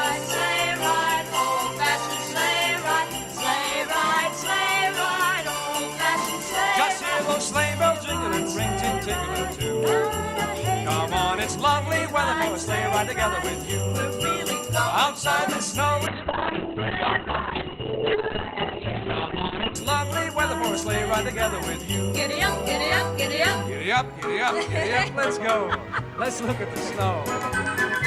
ride, sleigh ride, old fashioned sleigh ride, sleigh ride, sleigh ride, old fashioned sleigh. Just hear those sleigh bells jingling and ring ting tingling too. Come on, it's lovely weather for a sleigh ride together with you. Outside the snow is falling and friends are calling you. Come on, it's lovely weather for a sleigh ride together with you. Giddy up, giddy up, giddy up. Giddy up, giddy up, giddy up. Let's go. Let's look at the snow.